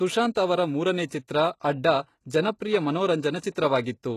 ಸುಶಾಂತ್ ಅವರ ಮೂರನೇ ಚಿತ್ರ, ಅಡ್ಡಾ, ಜನಪ್ರಿಯ ಮನೋರಂಜನಾ ಚಿತ್ರವಾಗಿತ್ತು.